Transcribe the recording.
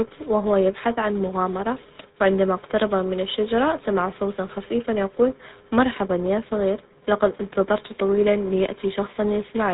وهو يبحث عن مغامرة وعندما اقترب من الشجرة سمع صوتًا خفيفًا يقول مرحبًا يا صغير، لقد إنتظرت طويلًا؛ ليأتي شخصًا يسمعني.